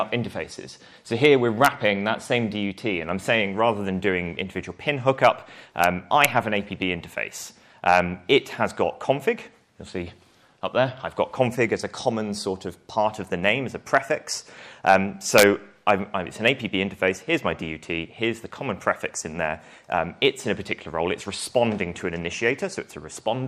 up interfaces. So here we're wrapping that same DUT, and I'm saying rather than doing individual pin hookup, um, I have an APB interface. Um, it has got config, you'll see up there. I've got config as a common sort of part of the name, as a prefix. Um, so I'm, it's an APB interface, here's my DUT, here's the common prefix in there. Um, it's in a particular role, it's responding to an initiator, so it's a responder.